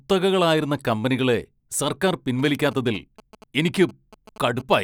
കുത്തകകളായിരുന്ന കമ്പനികളെ സർക്കാർ പിൻവലിക്കാത്തതിൽ എനിക്കു കടുപ്പായി.